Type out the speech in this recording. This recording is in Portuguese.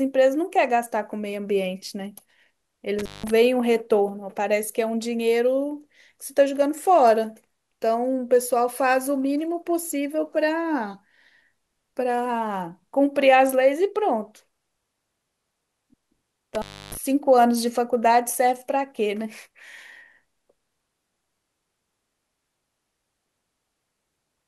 empresas não quer gastar com o meio ambiente, né? Eles veem um retorno, parece que é um dinheiro que você está jogando fora. Então, o pessoal faz o mínimo possível para para cumprir as leis e pronto. Então, cinco anos de faculdade serve para quê, né?